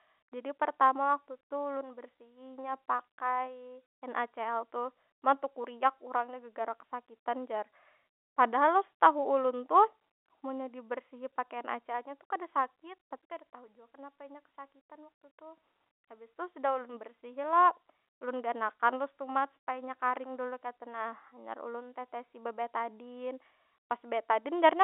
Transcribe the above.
Jadi pertama waktu tu, ulun bersihi inya pakai nacl tuh. Ma tekuriak urangnya gegara kesakitan jar. Padahal lo setahu ulun tu, munnya dibersihi pakai naclnya tu kada sakit, tapi kada tahu jua kenapa inya kesakitan waktu tuh. Habis tu sudha ulun bersihi lo, ulun gana akan lo setumat supaya inya karing dulu kaytu nah. Hanyar ulun tetesi be- betadin. Pas betadin jarnya